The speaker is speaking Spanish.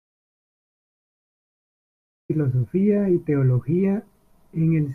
Filosofía y Teología en el